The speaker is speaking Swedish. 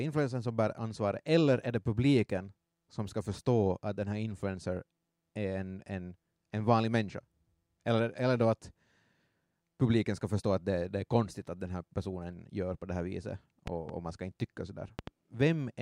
influencern som bär ansvar eller är det publiken som ska förstå att den här influencern är en, en, en vanlig människa? Eller, eller då att publiken ska förstå att det, det är konstigt att den här personen gör på det här viset och, och man ska inte tycka så där. Vem är